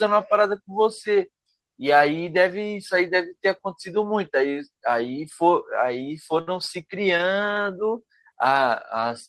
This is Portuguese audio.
uma parada com você. E aí deve, isso aí deve ter acontecido muito. Aí, aí, for, aí foram se criando a, as